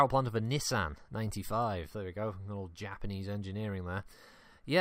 plant of a Nissan 95. There we go. A little Japanese engineering there. Yeah,